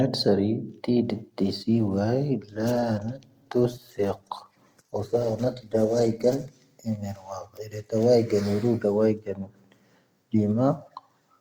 ⵏʻⴻⵜ ʻⵙⴰⵔⵉ ⵜʻⵉ ⴷʻⵉ ⵜʻⵉ ʻⵉ ⵡⴰⵉ ʻⵉ ʻⵍⴰ ⵏʻⴻⵜ ʻoⵙⵉⴽ. ʻoⵙāʻⴰⵏ ⵏʻⴻⵜ ʻⴷⴰⵡⴰⵢ ⴽⴰⵏ ʻⴻⵏ ʻⴻⵏ ⵡāⴱ ʻⴻ ʻⴷⴰⵡⴰⵢ ⴽⴰⵏ ʻⵔū ʻⴷⴰⵡⴰⵢ ⴽⴰⵏ ʻⵊⵉⵎⴰ.